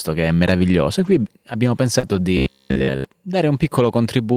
che è meraviglioso e qui abbiamo pensato di, come dire, dare un piccolo contributo